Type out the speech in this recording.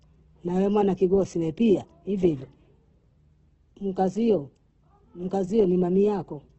nawe mwana kigosi we pia hivyo hivyo, mkazio, mkazio nimami yako,